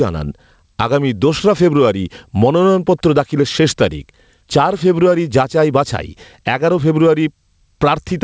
জানান, আগামী দোসরা ফেব্রুয়ারি মনোনয়নপত্র দাখিলের শেষ তারিখ, চার ফেব্রুয়ারি যাচাই বাছাই, এগারোই ফেব্রুয়ারি প্রার্থিতা